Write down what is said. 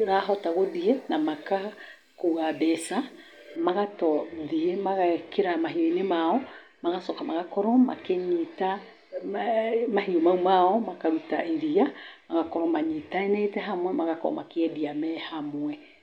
gũthiĩ na makakua mbeca, magathiĩ mageekĩra mahiũ-nĩ mao, magacoka magakorwo makĩnyita mahiũ mau mao makaruta iria. Magakorwo manyitanĩte hamwe, magakorwo makĩendia me hamwe.